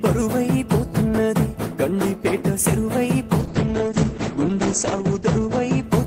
బరువైపోతున్నది గండిపేట సెరువైపోతున్నది గుండె సాగు తరువైపోతున్నది